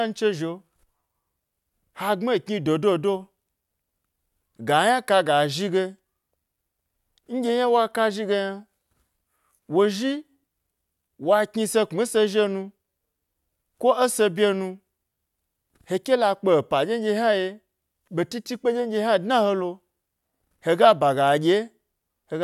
banandu zhio ha gbmi ekni dododo, ga yna ka ga zhi ge, nɗye yna wa ka zhi ge yna wo zhi wa knise kpmi ese zhio, nu ko ese bye nu hekela kpe epa ɗyen ɗye hna ye ɓe tėtė kpe ɗyen ɗye yna dna helo hega ba ga ɗye, hegna